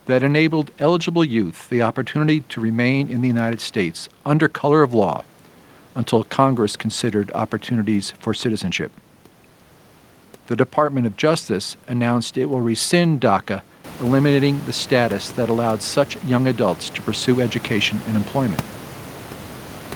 that enabled eligible youth the opportunity to remain in the United States under color of law until Congress considered opportunities for citizenship. The Department of Justice announced it will rescind DACA, eliminating the status that allowed such young adults to pursue education and employment.